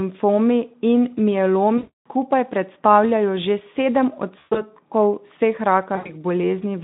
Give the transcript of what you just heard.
limfomi in mielomi skupaj predstavljajo že sedem odstotkov vseh rakavih bolezni